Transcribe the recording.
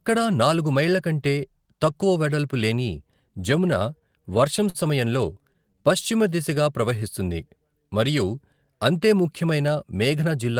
ఎక్కడా నాలుగు మైళ్ల కంటే తక్కువ వెడల్పు లేని జమున వర్షం సమయంలో పశ్చిమ దిశగా ప్రవహిస్తుంది మరియు అంతే ముఖ్యమైన మేఘన